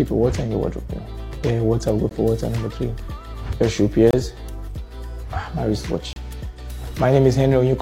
your water in your wardrobe. Yeah, water, go for water. Number three, your shoe peers. Ah, my wristwatch. My name is Henry